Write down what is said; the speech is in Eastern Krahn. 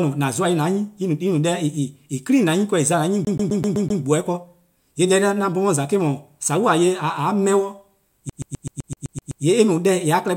:ne :an zuan'-dih :an-a' 'nyene 'weh, en no deh en clean-a :an 'nyene ken-dih eh za-ih-a :gbebe ken. :yee' deh 'an 'bhorn 'on 'ye-a :za eh-: 'dhu, sobo' deh :mor :a 'ble-eh, :yee' eh no deh :a klehkpeh